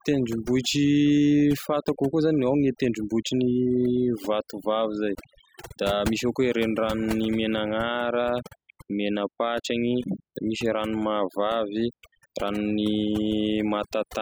tendrombohitry fantako koa zany ao gne tendrombohitry ny Vatovavy zay, da misy ao koa e reniranon'i Menagnara, Megnapatragny, da misy e ranon'i Mahavaviny, ranon'i Matantagna.